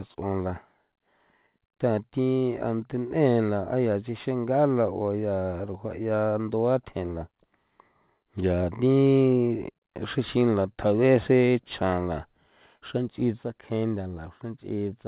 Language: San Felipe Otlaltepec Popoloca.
s'on la tha thi anthe n'ela a ya chi xenga la uaya rujua ya ndua nthjela ya thi xrixila thage see chanla xra nch'i tsakje nthala xra nch'i